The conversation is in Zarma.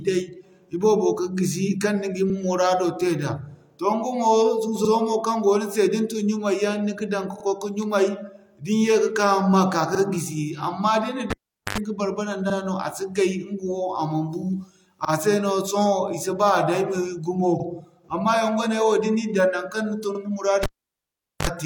day iboobo, ka gisi kaŋ ni gin muraado tey da. Toh inga mo, suso mo kaŋ go ni se din tun ɲumay yaŋ ni ga daŋ ka kway ka ɲumay, din yee ka'ka ma ka'ka gisi. Amma din na ni ga bar-bare no a si gay, inga wo a ma buu, a se no sohõ i si ba a daymi gumo. Amma yongo waney wo din ni daŋ naŋkaŋ ni tun ni muraadu